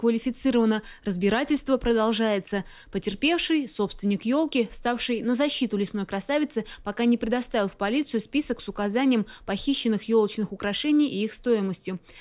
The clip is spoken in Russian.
квалифицировано. Разбирательство продолжается. Потерпевший, собственник елки, вставший на защиту лесной красавицы, пока не предоставил в полицию список с указанием похищенных елочных украшений и их стоимостью.